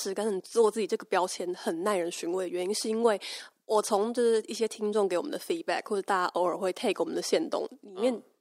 实，跟很做自己这个标签很耐人寻味的原因，是因为我从就是一些听众给我们的 feedback，或者大家偶尔会 take 我们的线动里面，